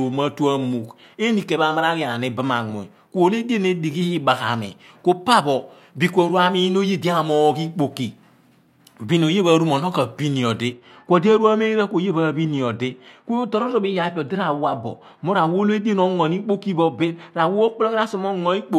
mo atu amugh, ii ni ken ni ma amar aghian ni ibami anmunuy ku ohle edien edighi iibaghami ku pa pho bin ku aani amiin oye di aamoogh ikpoki bin oye pho aani mo ono ka pin nyodi ku odi aaru ameera ku oye pho aphin nyodi ku toro torọ bo iyaar pho epe odi ra wa bo, mo ra wa ohle edien, ongo ni ikpoki pho bin, ra wa okpologhian asuo ma, onyo